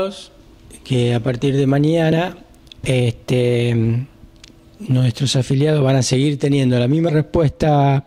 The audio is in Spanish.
que a partir de mañana este, nuestros afiliados van a seguir teniendo la misma respuesta